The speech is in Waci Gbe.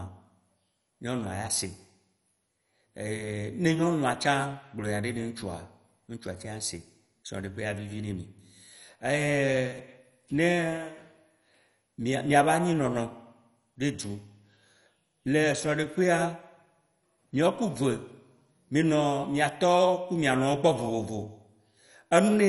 nyɔnua ya se, ne nyɔnua tsã gblɔ nya ɖe ne ŋtsua, ŋtsua tsã ya se, srɔ̃ɖeƒea avivi ne mi. Ne mia- mìaba anyinɔnɔ ɖe dzu. Le srɔɖeƒea, miɔku ve mi nɔ mia tɔ ku mia nɔwo gbɔ vovovo, enune